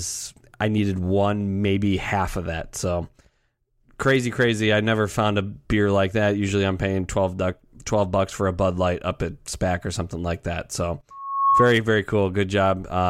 was, I needed one, maybe half of that. So crazy, crazy. I never found a beer like that. Usually I'm paying 12, 12 bucks for a Bud Light up at SPAC or something like that. So, very, very cool. Good job, uh,